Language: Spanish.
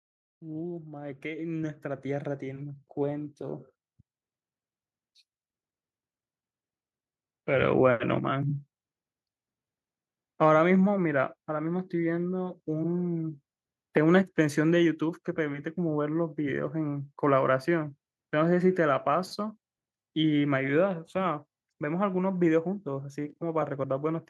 Uh, madre, que nuestra tierra tiene un cuento. Pero bueno, man. Ahora mismo, mira, ahora mismo estoy viendo un, tengo una extensión de YouTube que permite como ver los videos en colaboración. No sé si te la paso y me ayudas, o sea, vemos algunos videos juntos, así como para recordar buenos